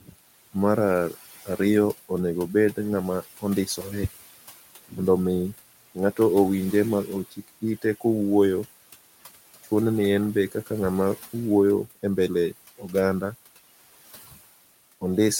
Mar ariyo onego obed ng'ama ondisore mondo omi ng'ato ochik ite kowuoyo, chuno ni en be kaka ng'ama wuoyo e mbele oganda ondisre.